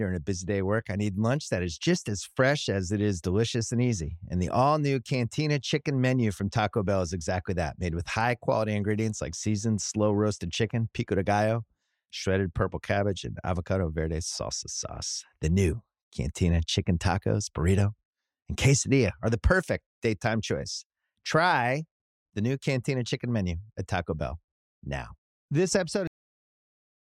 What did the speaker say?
during a busy day at work, I need lunch that is just as fresh as it is delicious and easy. And the all new Cantina Chicken menu from Taco Bell is exactly that made with high quality ingredients like seasoned, slow roasted chicken, pico de gallo, shredded purple cabbage, and avocado verde salsa sauce. The new Cantina Chicken tacos, burrito, and quesadilla are the perfect daytime choice. Try the new Cantina Chicken menu at Taco Bell now. This episode Peloton.